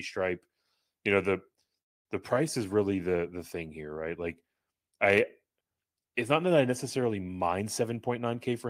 stripe. You know, the the price is really the the thing here, right? Like I it's not that I necessarily mind 7.9k for